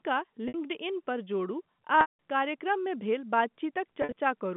हुनका लिंक्डइन पर जोड़ू आ कार्यक्रममे भेल बातचीतक चर्चा